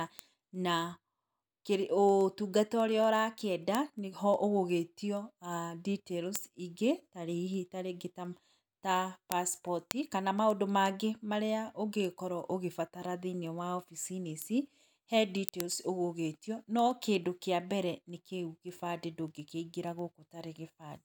na ũtungata ũrĩa ũrakĩenda, nĩho ũgũgĩtio details ingĩ ta hihi ta rĩngĩ ta passport kana maũndũ mangĩ marĩa ũngĩgĩkorwo ũgĩbatara thĩiniĩ wa wabici-inĩ ici. He details ũgũgĩĩtio, no kĩndũ kĩa mbere nĩ kĩu gĩbandĩ ndũngĩkĩingĩra gũkũ ũtarĩ gĩbandĩ.